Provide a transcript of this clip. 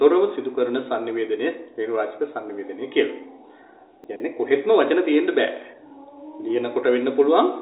තොරව සිදු කරන සංනිවේදනය නිර්වාචික සංනිවේදනය කියලා. කියන්නේ කොහෙත්ම වචන තියෙන්න බෑ. ලියනකොට වෙන්න පුළුවන්